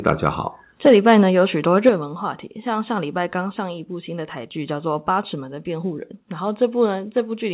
大家好，这礼拜呢有许多热门话题，像上礼拜刚上一部新的台剧叫做《八尺门的辩护人》，然后这部呢这部剧里